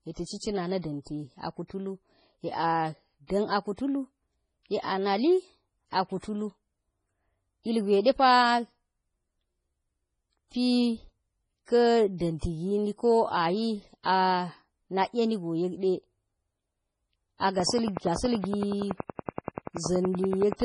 ye taci cina na danti a kutufu, yek a dantii a kutulu, yek a dan a kufulu yek a nali a kuku tulu, ilgwe depa pi ka̱ dan ti gini, ko a yi anag eini go yek de a gasil gasa̱l gi zandi yek ta